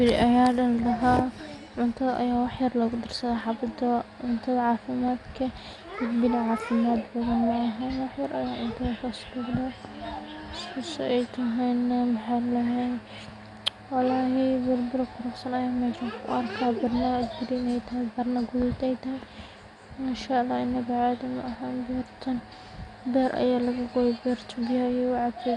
aya ladhaha cuntada ayaa wax yar lagu darsada xabadoo cafimadka, bilibili caafimad badan malaha wax yar ayaa cuntada saas lagu dhaha sasoo eey tahayna mxaa ladhahaaye walahi bilibili quruxsan ayaan meshaan ku arkaa barna green[sc]barna gaduud eey tahay mansha, allah inaba caadi mahan beertan beer ayaa laga gooyi